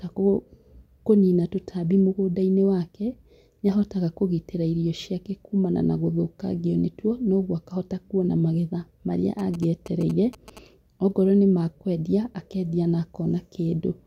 kũnina tũtambi mũgũnda-inĩ wake, nĩahotaga kũgitĩra irio ciake kuumana na gũthũkangio nĩ tuo, na ũguo akahota kũona magetha marĩa angĩetereire, ongorwo nĩ ma kwendia, akendia na akona kĩndũ.